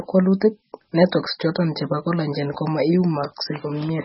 ag walutik, networks choton chebo collagen koma iumaksei komnyei